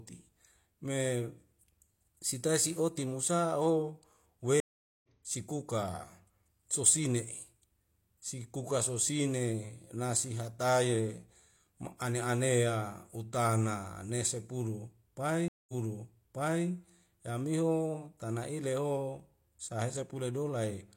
oti me sitai sioti musa o wei sikuka sosine'i sikuka sosine nasi hatae e ma' ane anea utana nesek puru pai yameho tana e leho sahe sapue dola i